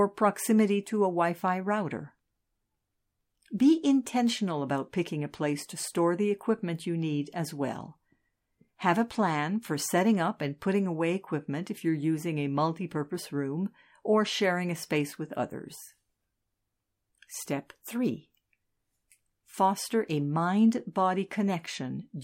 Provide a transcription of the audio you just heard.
proximity to a Wi Fi router. Be intentional about picking a place to store the equipment you need as well. Have a plan for setting up and putting away equipment if you're using a multi-purpose room or sharing a space with others. Step 3. Foster a mind body connection